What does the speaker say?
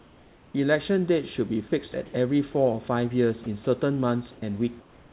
election dates should be fixed at every four five years in a certain month and week